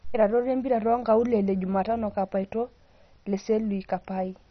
Iratiot lempira tonkaulele Jumatano; Kapaito, Leselwl, Kapai